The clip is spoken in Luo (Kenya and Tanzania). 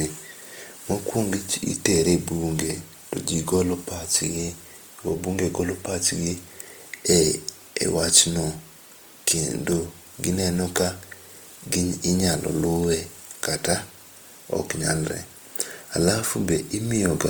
mo okuongo itere e bunge to ji golo pach gi wabunge go lo pach gi e wachno kendo gi neno ka inyalo luwe kata ok nyalre .Alafu be imiyo ga